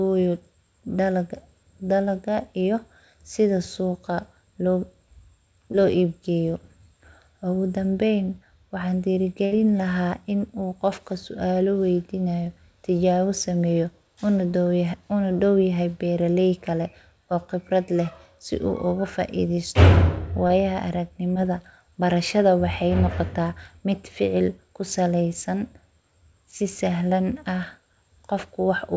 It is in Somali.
lagoyo dalaga iyo sidha suqa loo iib geyo. Ugu danbeyn waxan dhira gelin laha inu qofka sualo weydinaya tijabo sameyo una dhaw yahay beraley kale oo khibrad leh si u uga faideysto wayaha aragnimada barashada waxey noqota mid ficil kusaleysan, si sahlan ah qofka wax u